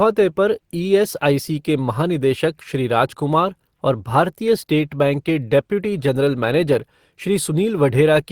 समझौते पर ईएसआईसी के महानिदेशक श्री राजकुमार और भारतीय स्टेट बैंके के deputy general manager Shri Sunil Vadhera की